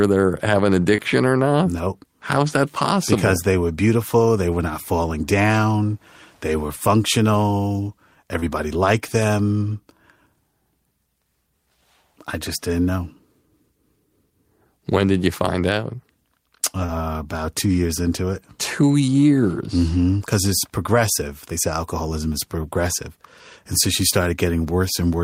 they're having addiction or not nope how is that possible? Because they were beautiful, they were not falling down, they were functional, everybody liked them. I just didn't know. When did you find out? Uh, about two years into it. Two years. Because mm-hmm. it's progressive. They say alcoholism is progressive. And so she started getting worse and